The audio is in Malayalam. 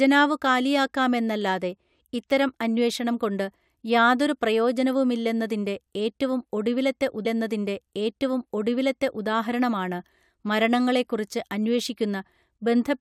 ഖജനാവു കാലിയാക്കാമെന്നല്ലാതെ ഇത്തരം അന്വേഷണം കൊണ്ട് യാതൊരു പ്രയോജനവുമില്ലെന്നതിൻറെ ഏറ്റവും ഒടുവിലത്തെ ഉദാഹരണമാണ് മരണങ്ങളെക്കുറിച്ച് അന്വേഷിക്കുന്ന